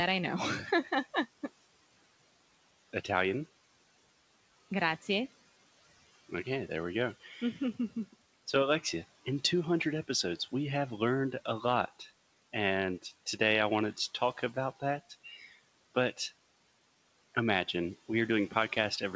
I know. Italian? Grazie. Okay, there we go. so, Alexia, in 200 episodes, we have learned a lot. And today I wanted to talk about that. But Imagine we are doing podcast every